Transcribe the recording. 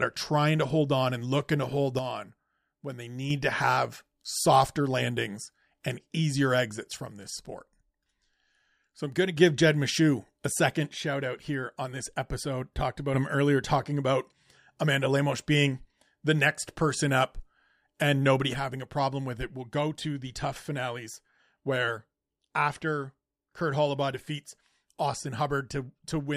are trying to hold on and looking to hold on when they need to have softer landings and easier exits from this sport. So I'm going to give Jed Meshew a second shout out here on this episode. Talked about him earlier, talking about Amanda Lemos being the next person up and nobody having a problem with it. We'll go to the TUF finales where after Kurt Holobaugh defeats Austin Hubbard to to win